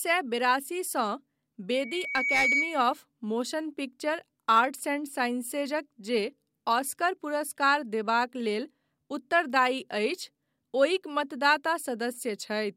सए बेरासी सँ बेदी Academy of Motion Picture Arts and साइंसेजक, जे ऑस्कर पुरस्कार देबाक लेल उत्तरदायी अछि, ओहिक मतदाता सदस्य छथि।